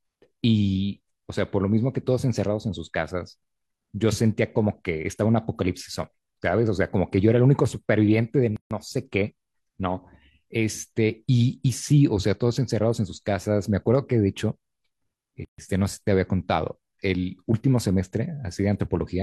y, o sea, por lo mismo que todos encerrados en sus casas, yo sentía como que estaba un apocalipsis zombie, ¿sabes? O sea, como que yo era el único superviviente de no sé qué, ¿no? Este, y, y sí, o sea, todos encerrados en sus casas. Me acuerdo que de hecho, este, no sé si te había contado, el último semestre, así de antropología